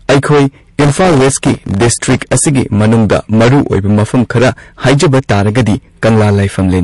ꯑꯩꯈꯣꯏ ꯏꯝꯐꯥꯜ ꯋꯦꯁꯠꯀꯤ ꯗꯤꯁꯇ꯭ꯔꯤꯛ ꯑꯁꯤꯒꯤ ꯃꯅꯨꯡꯗ ꯃꯔꯨꯑꯣꯏꯕ ꯃꯐꯝ ꯈꯔ ꯍꯥꯏꯖꯕ ꯇꯥꯔꯒꯗꯤ ꯀꯪꯂꯥ ꯂꯥꯏꯐꯝꯂꯦꯟꯅꯤ꯫